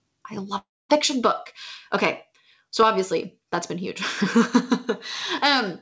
I love fiction book. Okay, so obviously that's been huge. um,